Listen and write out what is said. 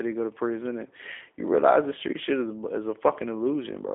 they go to prison, and you realize the street shit is, is a fucking illusion, bro.